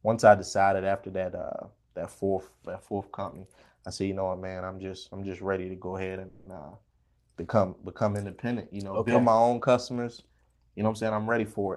once I decided after that uh, that fourth that fourth company, I said, you know what, man, I'm just I'm just ready to go ahead and uh, become become independent. You know, okay. build my own customers. You know what I'm saying? I'm ready for